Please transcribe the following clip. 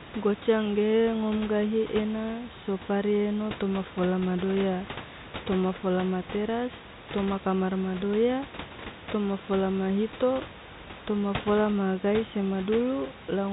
goca angge ngom gahi ena so pari eno toma fola madoya, toma fola ma teras, toma kamar madoya, toma fola ma hito, toma fola ma gai se ma dulu, la